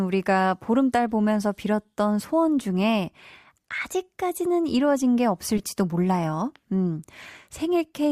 우리가 보름달 보면서 빌었던 소원 중에 아직까지는 이루어진 게 없을지도 몰라요. 음, 생일